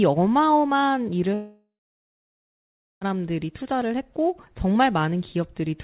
어마어마한 일을 사람들이 투자를 했고 정말 많은 기업들이